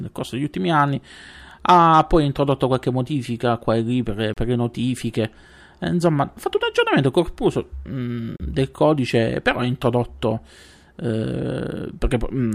nel corso degli ultimi anni ha poi introdotto qualche modifica qua e lì per, per le notifiche eh, insomma ha fatto un aggiornamento corposo mh, mm, del codice però ha introdotto eh, perché mm,